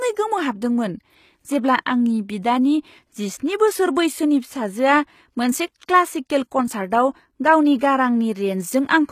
गोमोहाबदोंमोन जेब्ला आंनि बिदानि जिस्नि बोसोर बैसोनि फिसाजोआ मोनसे क्लासिकेल कन्सार्टआव गावनि गारांनि रेन्जजों आंखौ